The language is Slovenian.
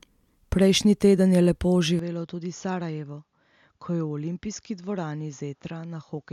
Prejšnji teden je lepo oživelo tudi Sarajevo, ko je v olimpijski dvorani Zetra na